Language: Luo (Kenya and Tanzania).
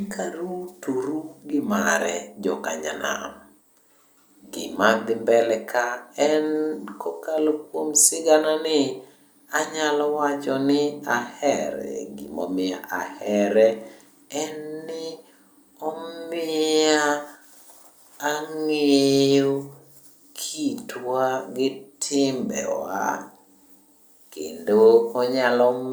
karu to ru gimage jokanyanam. Gima dhi mbele ka en ni kokalo kuom sigana ni, anyalo wacho ni ahere. Gimomiyo ahere, en ni omiya ang'eyo kitwa gi timbewa kendo onyalo